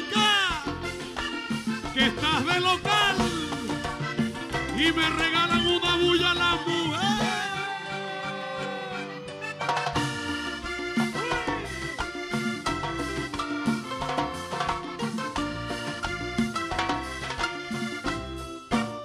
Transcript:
Juanca, que estás de local y me regalan una bulla a la mujer.